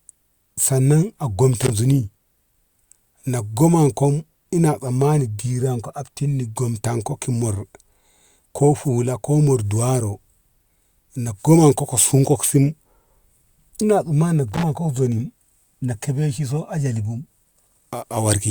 sannan a gomto zuni na goman kom ina tsammani diran ko aptin ni gontam ki mor ko hula ko mor duwaro na goman ko ka sinkon sin ina tsammani na goman ko ga zoni na tebe si yo ajali bu a warki